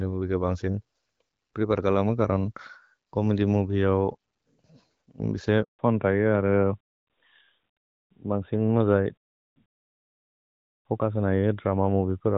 Movie क बन्सिन् prefer कलमु करन् चोमेद्य् मोविए अव् बिसे फोन्त् है। अर् बन्सिन् मजए फोकसन् है द्रम मोविए पर